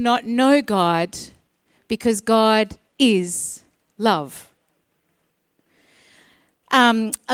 not know God because God is love. Um, a